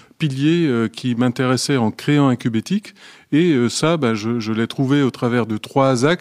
piliers euh, qui m'intéressaient en créant Incubétique. Et euh, ça, bah, je, je l'ai trouvé au travers de trois